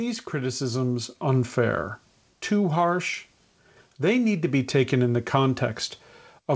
these criticisms unfair? Too harsh? They need to be taken in the context of